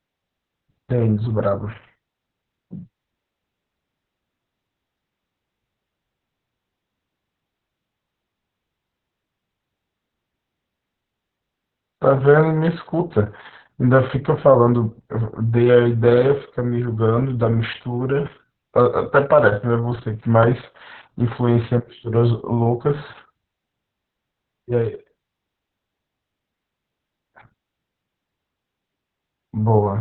Denis, o brabo. Tá vendo? Me escuta. Ainda fica falando, eu dei a ideia, fica me julgando da mistura. A- Até parece, né? Você que mais influencia misturas loucas. E aí, boa.